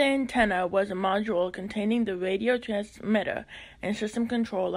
antenna was a module containing the radio transmitter and system control